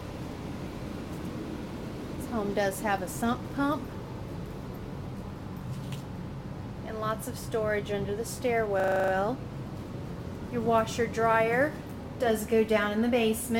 This home does have a sump pump lots of storage under the stairwell. Your washer dryer does go down in the basement.